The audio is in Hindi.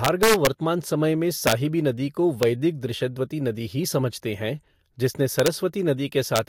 भार्गव वर्तमान समय में साहिबी नदी को वैदिक दृशद्वती नदी ही समझते हैं, जिसने सरस्वती नदी के साथ